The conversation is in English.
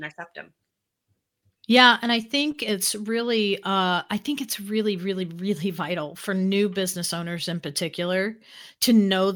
intercept them. Yeah, and I think it's really, uh, I think it's really, really, really vital for new business owners in particular to know